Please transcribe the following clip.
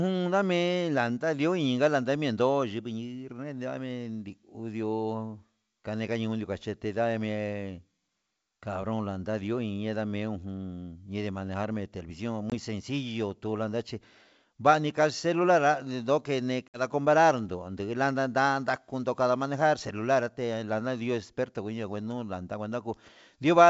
Ujun ndame lianda nandiu landa ndame yo'o ndikini ndame ndiu ho ndi'ó, kenekañun ndekachete ndame cabron landa iho ni ndame yeun jun yene manejar ne televición, muy sencillo tulachí vaniga celular ngadeyo kene kada comparar ndo, ndundu landa landa kondo kada manejar celular tendanadio esperto llene nguenuu landa nguu ndivano